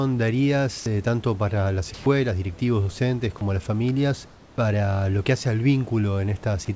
darías eh, tanto para las escuelas, directivos, docentes, como las familias para lo que hace al vínculo en esta